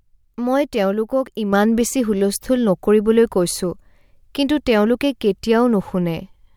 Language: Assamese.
মই তেওঁলোকক ইমান বেছি হুলস্থূল নকৰিবলৈ কৈছো, কিন্তু তেওঁলোকে কেতিয়াও নুশুনে।